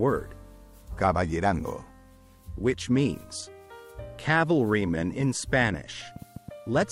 word. Caballerango. Which means cavalryman in Spanish. Let's